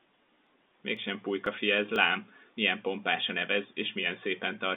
Mégsem pulykafi ez, lám, milyen pompásan evez, és milyen szépen tartja